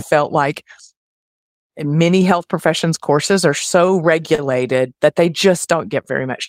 felt like many health professions courses are so regulated that they just don't get very much